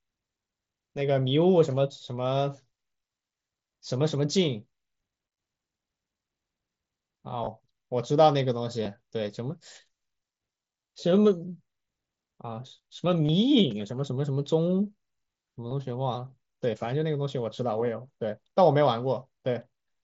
那个迷雾什么什么什么什么镜哦，我知道那个东西，对，什么什么啊什么迷影什么什么什么踪什么东西忘了，对，反正就那个东西我知道，我有，对，但我没玩过，对，